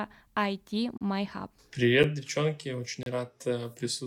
IT MyHub. Привет, девчонки, очень рад э,